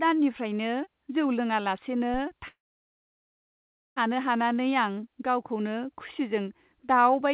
दाननिफ्रायनो जौ लोङालासेनो थानो हानानै आं गावखौनो खुसिजों दाउबादि